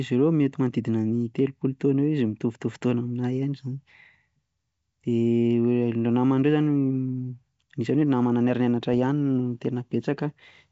ireo mety manodidina ny telopolo taona eo izy mety mitovitovy taona amin'ahy ihany dia ireo namana ireo izany isan'ny hoe namana niara- nianatra ihany no tena betsaka